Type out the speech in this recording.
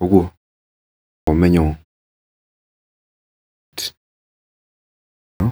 Kwogwo nĩ ũmenyo